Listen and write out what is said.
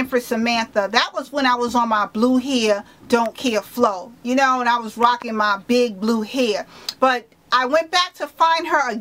Empress Samantha that was when I was on my blue hair don't care flow you know and I was rocking my big blue hair but I went back to find her